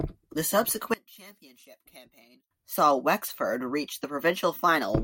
The subsequent championship campaign saw Wexford reach the provincial final